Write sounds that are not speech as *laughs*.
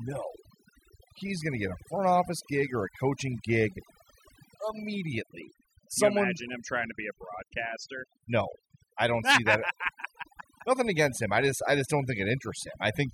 know he's going to get a front office gig or a coaching gig immediately. Someone, you imagine him trying to be a broadcaster? No, I don't see that. *laughs* *laughs* Nothing against him. I just I just don't think it interests him. I think